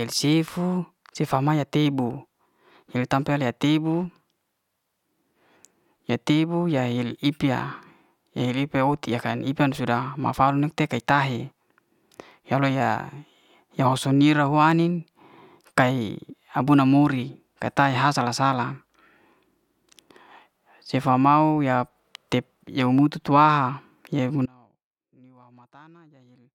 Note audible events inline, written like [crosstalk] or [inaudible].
yal sifu sefa mae tebu, ye le tampil mea tebu. ya tebu yal yil ip'ya uhti yak kal ipan sudah ma falu teke ta'he ya lo ya ya'hoso nira huwanin kay abura muri ka tai hasa salah salah. sefa mau ya [hesitation] mutu tu'wa ha ya ebu